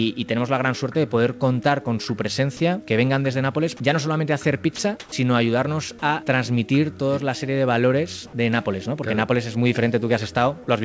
tenemos la gran suerte de poder contar con su presencia, que vengan desde Nápoles, ya no solamente a hacer pizza, sino a ayudarnos a transmitir toda la serie de valores de Nápoles, ¿no? Porque Nápoles es muy diferente, tú que has estado, lo has